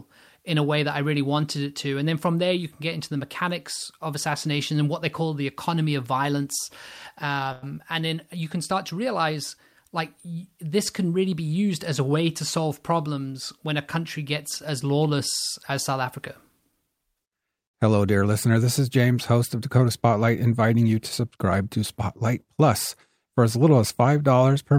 in a way that I really wanted it to. And then from there, you can get into the mechanics of assassination and what they call the economy of violence. Um, and then you can start to realize like this can really be used as a way to solve problems when a country gets as lawless as South Africa. Hello, dear listener. This is James, host of Dakota Spotlight, inviting you to subscribe to Spotlight Plus. For as little as $5 per